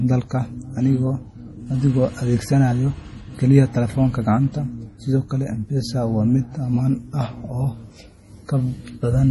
dalka, adigoo adeegsanaya kaliya taleefan gacanta. Sidoo kale, M-Pesaga waa mid ammaan ah oo kaa badbaadinaya